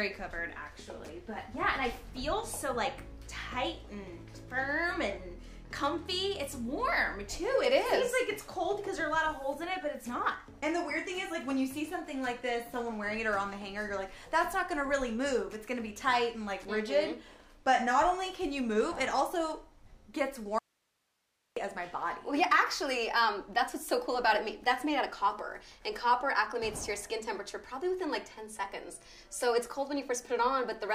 covered actually, but yeah, and I feel so like tight and firm and comfy. It's warm too. It is. It seems like it's cold because there are a lot of holes in it, but it's not. And the weird thing is, like when you see something like this, someone wearing it or on the hanger, you're like, that's not gonna really move. It's gonna be tight and like rigid. Mm-hmm. But not only can you move, it also gets warm. as my body. Well, yeah, actually, um, that's what's so cool about it. That's made out of copper, and copper acclimates to your skin temperature probably within like 10 seconds. So it's cold when you first put it on, but the